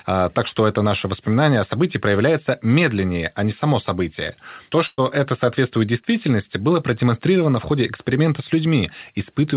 А, так что это наше воспоминание о событии проявляется медленнее, а не само событие. То, что это соответствует действительности, было продемонстрировано в ходе эксперимента с людьми, испытывающими,